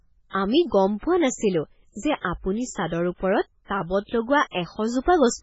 আমি গম পোৱা নাছিলোঁ যে আপুনি ছাদৰ ওপৰত টাবত লগোৱা এশ জোপা